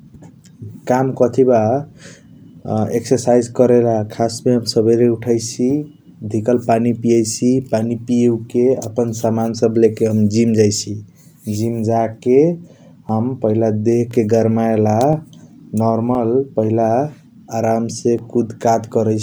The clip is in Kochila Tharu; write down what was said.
काम कथी बा आ एक्सर्साइज़ करेला खसस मे हम सबेरे उठाईसी ढिकल पनि पियाईसी पनि पीओके । अपन सामना सब लेके हम जिम जैसी जिम जाके हम पहिला देह के गरमेल नॉर्मल पहिला आराम से कूद काद करैसी